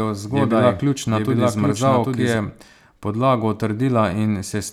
zgodaj, je bila ključna tudi zmrzal, ki je podlago utrdila in se